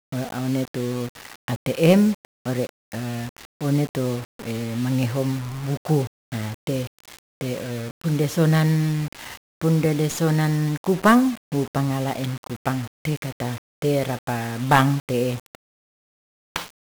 one tu atm, ore' one tu mangehom buku. haa te pundesonan pundadesonan kupang wu pangalaen kupang te kata te ra pa bank te.